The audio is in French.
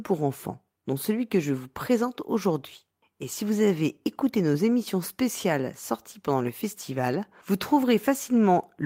pour enfants, dont celui que je vous présente aujourd'hui. Et si vous avez écouté nos émissions spéciales sorties pendant le festival, vous trouverez facilement le